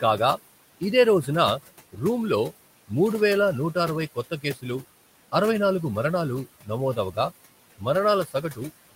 కాగా, ఇదేరోజున రూంలో మూడు వేల నూట అరవై కొత్త కేసులు, అరవై నాలుగు మరణాలు నమోదవగా మరణాల సగటు